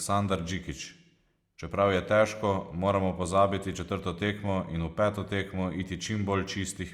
Aleksandar Džikić: "Čeprav je težko, moramo pozabiti četrto tekmo in v peto tekmo iti čim bolj čistih